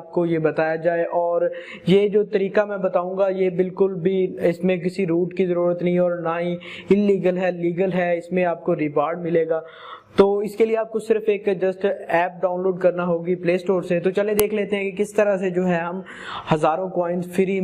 आपको ये बताया जाए और ये जो तरीका मैं बताऊंगा ये बिल्कुल भी इसमें किसी रूट की ज़रूरत नहीं और ना ही इलीगल है लीगल है इसमें आपको रिवार्ड मिलेगा तो इसके लिए आपको सिर्फ एक जस्ट ऐप डाउनलोड करना होगी प्ले स्टोर से तो चले देख लेते हैं कि किस तरह से जो है हम हज़ारों कॉइन्स फ्री